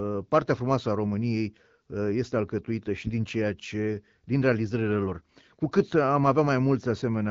uh, partea frumoasă a României Uh, este alcătuită și din ceea ce, din realizările lor. Cu cât uh, am avea mai mulți asemenea